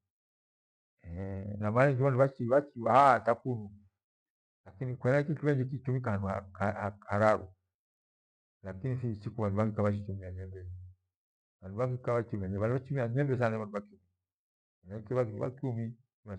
elu. Bhandu bhachihaa hata lakini kwahiya thiichinyi ku bhandu bhakika bhachi turu njiwerube nyi bhandu bhachitumia nyembe thana ni bhandu bhakyumi. Lakini